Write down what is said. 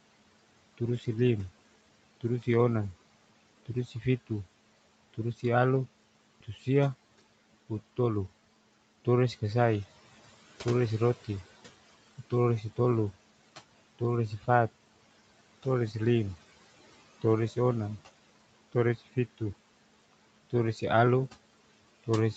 uturusilim, uturusionan, uturusifitu, uturusialu, utusia, utolu. utolurekasai, utoluresiroti, utoluresitolu, utoluresifat, utuluresilim, utoluresionan, utoluresifitu, utoluresialu,